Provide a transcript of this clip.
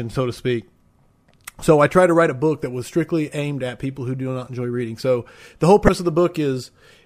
so to speak. So I tried to write a book that was strictly aimed at people who do not enjoy reading. So the whole premise of the book is